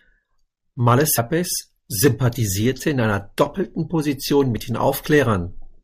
Malesherbes sympathisierte in einer doppelten Position mit den Aufklärern.